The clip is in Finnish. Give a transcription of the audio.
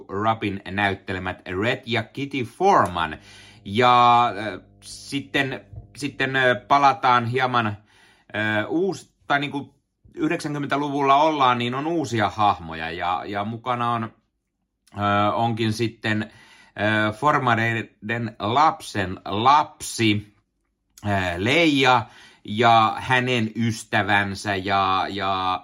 Robin näyttelemät Red ja Kitty Forman Ja sitten, sitten palataan hieman uusi, tai niin kuin 90-luvulla ollaan, niin on uusia hahmoja ja, ja mukana on, onkin sitten formareiden lapsen lapsi Leija ja hänen ystävänsä ja, ja